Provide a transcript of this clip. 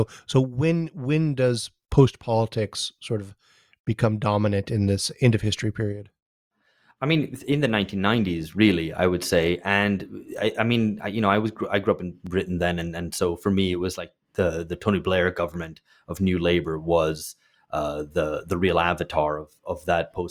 so when when does post politics sort of become dominant in this end of history period? I mean, in the 1990s, really, I would say. And I, I mean, I, you know, I was I grew up in Britain then, and and so for me, it was like the the Tony Blair government of New Labour was uh, the the real avatar of of that post